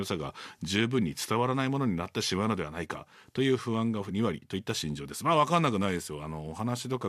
良さが十分に伝わらないものになってしまうのではないかという不安が2割といった心情ですまあ分かんなくないですよあのお話とか